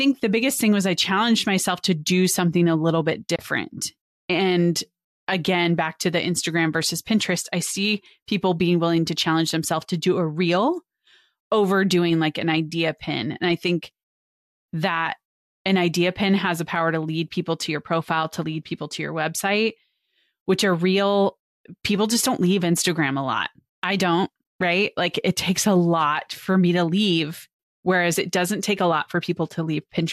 think the biggest thing was I challenged myself to do something a little bit different. And again, back to the Instagram versus Pinterest, I see people being willing to challenge themselves to do a reel over doing like an idea pin. And I think that an idea pin has a power to lead people to your profile, to lead people to your website, which are real. People just don't leave Instagram a lot. I don't, right? Like it takes a lot for me to leave, whereas it doesn't take a lot for people to leave Pinterest.